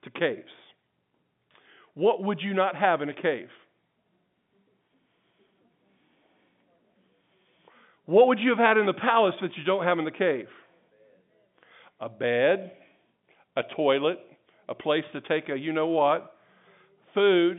to caves. What would you not have in a cave? What would you have had in the palace that you don't have in the cave? A bed, a toilet, a place to take a you know what, food,